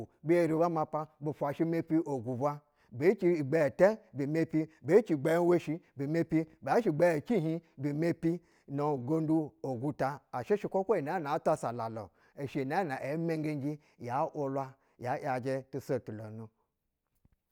be eri ba mapa. Bufwa shɛ mepi ogwu bwa. Beci igbɛɛ tɛ bu mepi, be ci igbɛɛ woshi bi mepi yash igbɛɛ cihib bu mepi. Nu gondu ogwu ta, ashɛshɛ kwa iyi ta salala-o ishɛ nɛɛnɛ emengeji, ya wulwa ya yajɛ tu sotu lonu.